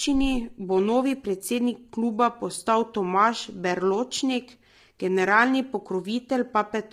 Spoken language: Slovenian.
bo novi predsednik kluba postal Tomaž Berločnik, generalni pokrovitelj pa